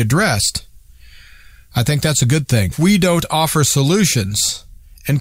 addressed. I think that's a good thing. we don't offer solutions and